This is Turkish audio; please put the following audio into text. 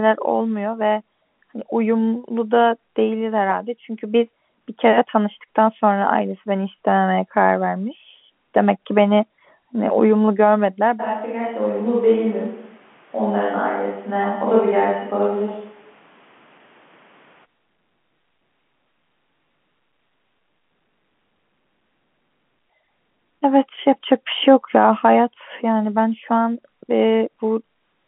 şeyler olmuyor ve hani uyumlu da değiliz herhalde. Çünkü biz bir kere tanıştıktan sonra ailesi beni istememeye karar vermiş. Demek ki beni hani uyumlu görmediler. Belki de gerçekten uyumlu değilim onların ailesine. O da bir gerçek olabilir. Evet, yapacak bir şey yok ya. Hayat yani ben şu an e, bu